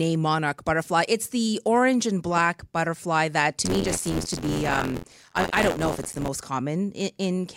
name monarch butterfly, it's the orange and black butterfly that to me just seems to be. Um, I, I, don't know if it's the most common in, in